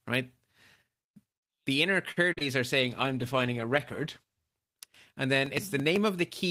right? The inner curlies are saying I'm defining a record, and then it's the name of the key